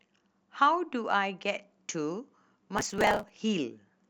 how do I get to Muswell Hill